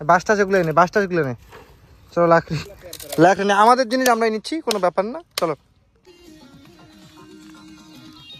বাসটা যেগুলো নে বাসটা যেগুলো নে চলো লাকড়ি লাকড়ি নে আমাদের জিনিস আমরাই নিচ্ছি কোনো ব্যাপার না চলো